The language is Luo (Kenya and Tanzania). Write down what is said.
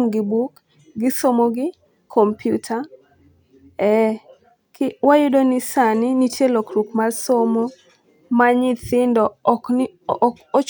gi buk, gisomo gi komputa ee ki .Wayudo ni sani ntie lokruok mar osomo ma nyithindo ok ng'i ok ochuno